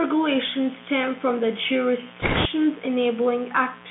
regulations stem from the jurisdiction's enabling act.